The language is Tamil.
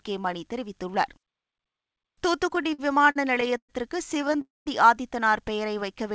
கே மணி தெரிவித்துள்ளார் தூத்துக்குடி விமான நிலையத்திற்கு சிவந்தி ஆதித்தனார் பெயரை வைக்க